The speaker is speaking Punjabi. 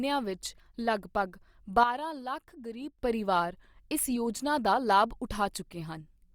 ਵਿੱਚ ਲਗਭਗ ਬਾਰਾਂ ਲੱਖ ਗ਼ਰੀਬ ਪਰਿਵਾਰ ਇਸ ਯੋਜਨਾ ਦਾ ਲਾਭ ਉਠਾ ਚੁੱਕੇ ਹਨ।